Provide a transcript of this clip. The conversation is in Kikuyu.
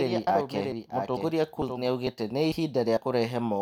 arũmĩrĩri ake Mũtongoria Kuz nĩaugĩte "nĩihinda rĩa kũrehe